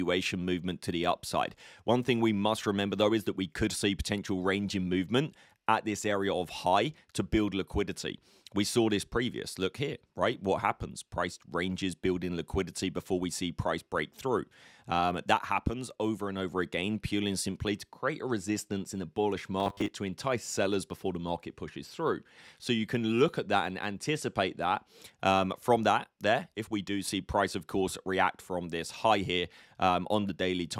continuation movement to the upside. One thing we must remember though is that we could see potential range in movement at this area of high to build liquidity. We saw this previous. Look here, right? What happens? Price ranges building liquidity before we see price break through. Um, that happens over and over again, purely and simply to create a resistance in a bullish market to entice sellers before the market pushes through. So you can look at that and anticipate that um, from that there. If we do see price, of course, react from this high here um, on the daily time,